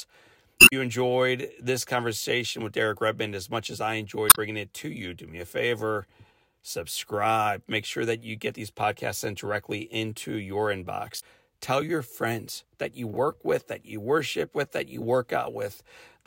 you enjoyed this conversation with Derek Redmond as much as I enjoyed bringing it to you, do me a favor subscribe, make sure that you get these podcasts sent directly into your inbox. Tell your friends that you work with, that you worship with, that you work out with,